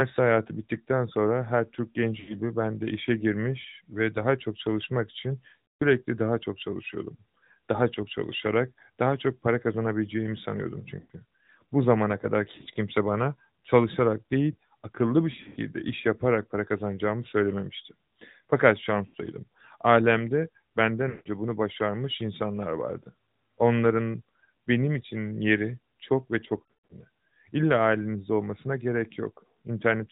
Üniversite hayatı bittikten sonra her Türk genci gibi ben de işe girmiş ve daha çok çalışmak için sürekli daha çok çalışıyordum. Daha çok çalışarak daha çok para kazanabileceğimi sanıyordum çünkü. Bu zamana kadar hiç kimse bana çalışarak değil akıllı bir şekilde iş yaparak para kazanacağımı söylememişti. Fakat şanslıydım. Ailemde benden önce bunu başarmış insanlar vardı. Onların benim için yeri çok ve çok önemli. İlla ailenizde olmasına gerek yok. İnternet